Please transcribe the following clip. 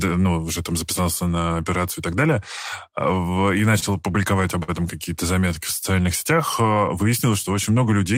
ну, уже там записался на операцию и так далее, и начал публиковать об этом какие-то заметки в социальных сетях, выяснилось, что очень много людей